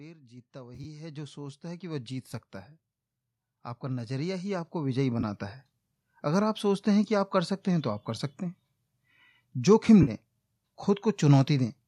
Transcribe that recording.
जीतता वही है जो सोचता है कि वह जीत सकता है आपका नज़रिया ही आपको विजयी बनाता है अगर आप सोचते हैं कि आप कर सकते हैं तो आप कर सकते हैं जोखिम लें खुद को चुनौती दें